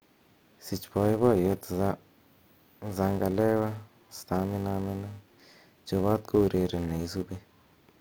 sich boiboiyet zangalewa staminamina chobot koureren neisubi